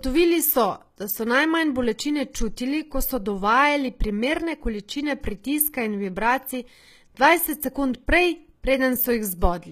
Ugotovili so, da so najmanj bolečine čutili, ko so dovajali primerne količine pritiska in vibracij dvajset sekund prej, preden so jih zbodli.